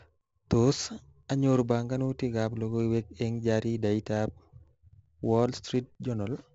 Tos, anyor banganutikab logoiwek eng jaridaitab 'wall street journal'